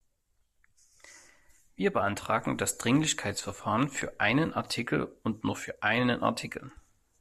Wir beantragten das Dringlichkeitsverfahren für einen Artikel und nur für einen Artikel.